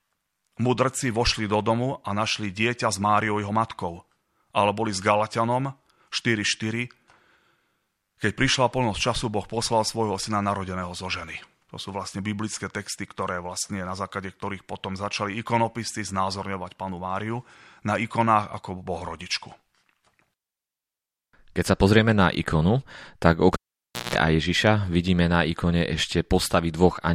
Mudrci vošli do domu a našli dieťa s Máriou jeho matkou, ale boli s Galatianom 4.4. Keď prišla plnosť času, Boh poslal svojho syna narodeného zo ženy. To sú vlastne biblické texty, ktoré vlastne na základe ktorých potom začali ikonopisty znázorňovať panu Máriu na ikonách ako rodičku. Keď sa pozrieme na ikonu, tak okrem a Ježiša vidíme na ikone ešte postavy dvoch